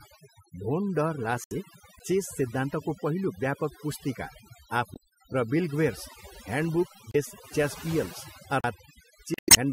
भोन डर लासाले चेस सिद्धान्तको पहिलो व्यापक पुस्तिका आफ्नो र बिल्ग्वेर्स हयान्डबुक डेस च्यासपियल्स अर्थात् ह्यान्डबुक